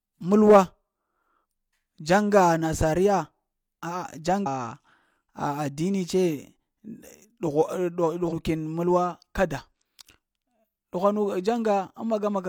mulwa dzaŋga nasarya a? Daŋga a adini tse dogh ah a dughwanu kin mulwa kada ɗugha nu dzəŋga ŋ maga-maga